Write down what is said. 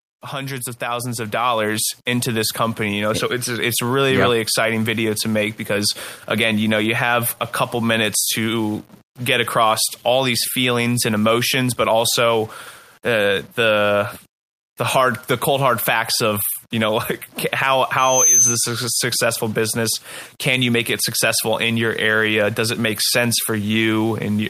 hundreds of thousands of dollars into this company you know so it's it's really yep. really exciting video to make because again you know you have a couple minutes to get across all these feelings and emotions but also uh, the the hard the cold hard facts of you know how how is this a successful business can you make it successful in your area does it make sense for you and